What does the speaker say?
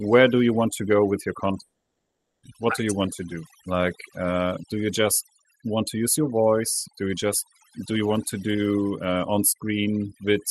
where do you want to go with your content, What right. do you want to do? Like, uh, do you just want to use your voice? Do you just do you want to do uh, on-screen vids,